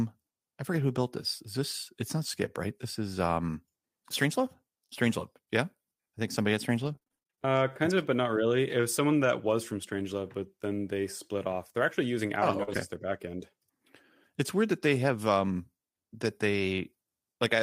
I forget who built this. Is this it's not Skip, right? This is um Strangelove? Strangelove, yeah. I think somebody at Strangelove. Uh, kind of, but not really. It was someone that was from Strangelove, but then they split off. They're actually using Outer oh, Nose okay. as their back end. It's weird that they have um that they like